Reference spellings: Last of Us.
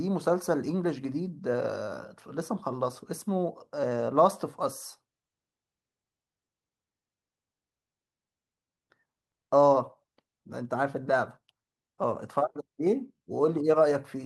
مسلسل انجليش جديد آه، لسه مخلصه اسمه لاست اوف اس اه ده انت عارف اللعبه اه اتفرج عليه وقول لي ايه رايك فيه